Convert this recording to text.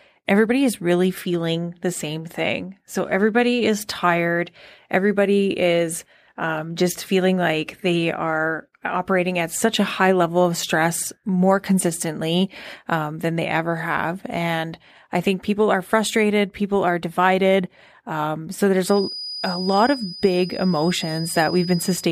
everybody is really feeling the same thing. So everybody is tired. Everybody is um, just feeling like they are operating at such a high level of stress more consistently um, than they ever have. And I think people are frustrated, people are divided. Um, so there's a a lot of big emotions that we've been sustaining